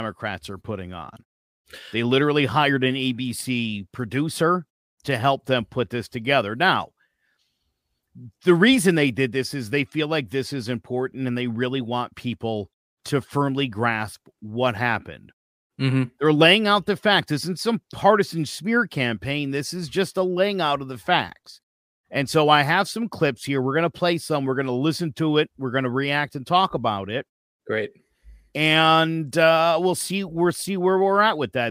Democrats are putting on. They literally hired an ABC producer to help them put this together. Now, the reason they did this is they feel like this is important and they really want people to firmly grasp what happened. Mm-hmm. They're laying out the facts. This isn't some partisan smear campaign. This is just a laying out of the facts. And so I have some clips here. We're going to play some. We're going to listen to it. We're going to react and talk about it. Great. And uh, we'll see. We'll see where we're at with that.